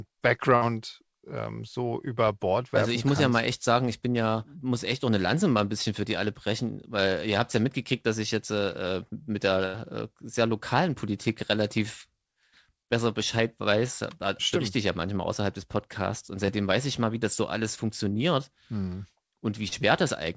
Background ähm, so über Bord werfen Also ich muss kannst. ja mal echt sagen, ich bin ja muss echt auch eine Lanze mal ein bisschen für die alle brechen, weil ihr habt ja mitgekriegt, dass ich jetzt äh, mit der äh, sehr lokalen Politik relativ besser Bescheid weiß, da berichte ich ja manchmal außerhalb des Podcasts und seitdem weiß ich mal, wie das so alles funktioniert. Hm und wie schwer das eigentlich